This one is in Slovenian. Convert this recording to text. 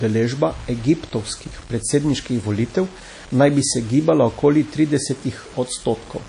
udeležba egiptovskih predsedniških volitev naj bi se gibala okoli tridesetih odstotkov.